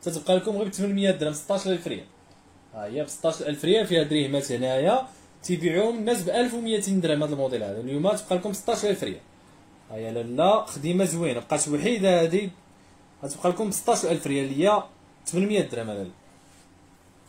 تتبقى لكم غير ب 800 درهم الف ريال ها هي ب 16000 ريال فيها دريهمات هنايا تيبيعوهم الناس ب 1200 درهم هذا الموديل هذا اليوم تبقى لكم 16000 ريال ها هي لالا خديمه زوينه بقات وحيده هذه غتبقى لكم ب 16000 ريال هي 800 درهم لاله